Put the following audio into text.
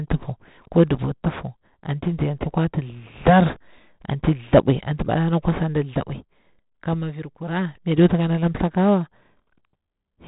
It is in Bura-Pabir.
thfu ko dubu tufu, anti nzi anti kwati nzthir, anti thabwi anti madana kwasa anti do thabwui, ka mi vir kura ni yaɗi wut ka nda thakewa